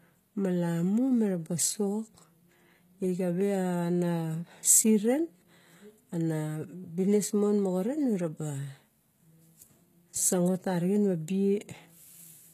malamu meraba sok ixine ana siren ana vines mon moxaren meraba sangot arexin ma bie,